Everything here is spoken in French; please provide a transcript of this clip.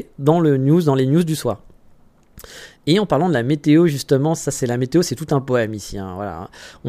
dans le news, dans les news du soir. Et en parlant de la météo, justement, ça c'est la météo, c'est tout un poème ici. Hein, voilà. Hein.